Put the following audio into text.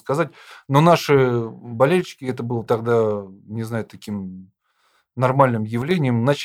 сказать. Но наши болельщики, это было тогда, не знаю, таким нормальным явлением, начали